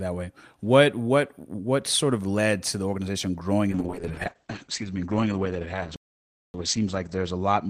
that way. What what what sort of led to the organization growing in the way that it ha- excuse me growing in the way that it has, where it seems like there's a lot more.